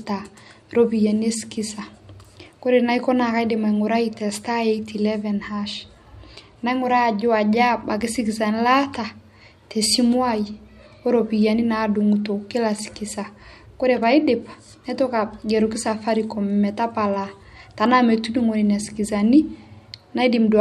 ropiyani ee skiza naa kore naiko naa kaidim aingurai te staa eight eleven haash nainguraa ajo ajaa abaki sikizani laata te simuu aai oo ropiyani naadunguto kila sikiza kore paidip naitokii aigeroki safaricom metapalaa tanaa metudungoo ninia sikizanii naidim